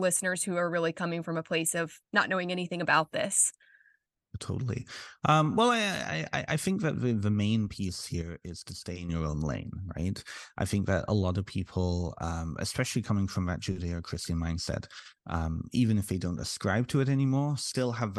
listeners who are really coming from a place of not knowing anything about this? totally um, well I, I i, think that the, the main piece here is to stay in your own lane right i think that a lot of people um, especially coming from that judeo-christian mindset um, even if they don't ascribe to it anymore still have